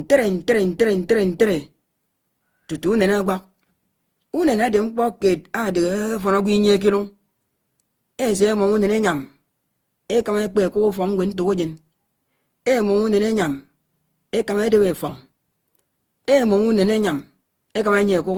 ñtéré ñtéré, ñtéré, ñtéré, tùtù ùnén ágwák, ùnén ádé mkpó kéd ádéhé áfón ágwò ínyié kílùñ, ésémùm ùnén ényám ékámá ékpé ákùk ùfókñgwéd ñtòkásén, émùm ùnén ényám ékámá ébéd áfóñ, émùm ùnén ényám ékámá ínyié ákùk